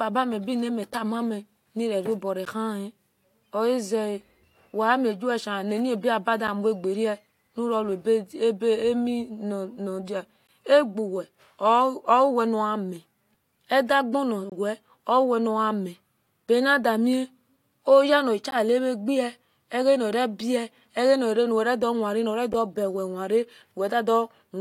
Abaivinemi tamami nioruobo rohin ozewamiguwehi nini bi abaniteromogwe uro amiaguwe oweniani edageniwe oweniami unami oyanokileaguwe agunoebia egauwedowure nidawiwere wediadoweresio